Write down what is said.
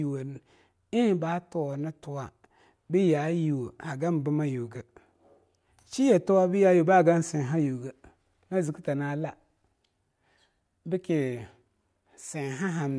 ayuwo ih ba tuwonituwa bu yayuwo hagin bima yuga shiye tuwo bu yayuwo ha gun sehayuga na zikitana lah, ke sehihamna